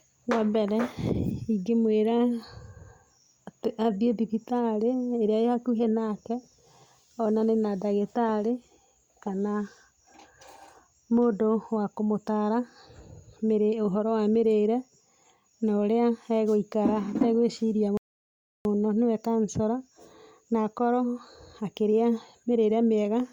Wambere ĩngĩ mwĩra atĩ athiĩ thibitarĩ ĩrĩa ĩrĩ ĩhakũhĩ nake onane na ndagĩtarĩ kana mũndũ wa kũmũtara ũhoro wa mĩrĩre na ũrĩa agũikara ategũiciria mũno nĩwe kanjũra na akorwo akĩria mĩrĩre mĩega